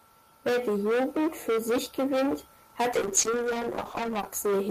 Wer die Jugend für sich gewinnt, hat in zehn Jahren auch Erwachsene